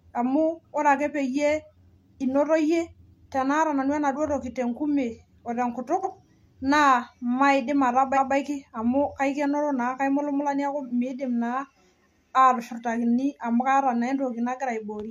amu ore ake eyie inoto iyie naata nanu enaduoo toki tenkutuk we tenkume naa maidim atamaki amu kaimulumula neeku midim naa atushurtaki amu kaata naa entoki nagira aiborie.